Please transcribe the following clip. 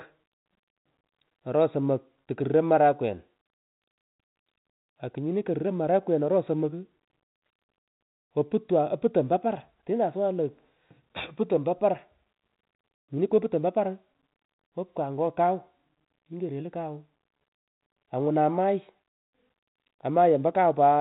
iono somok tokuraro marakwen akunyini koruro marakwen oro somok oputwan oputon mpo. par teno asuwaan io aputon mpo par puton mpo par nyini koputon mpo par oiyekan mpaka kaw nyini karelu kaw anguna amy amayan ompo kaw paat